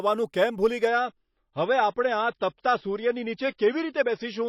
લાવવાનું કેમ ભૂલી ગયા? હવે આપણે આ તપતા સૂર્યની નીચે કેવી રીતે બેસીશું?